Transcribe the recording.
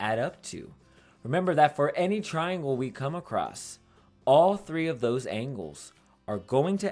add up to. Remember that for any triangle we come across, all three of those angles are going to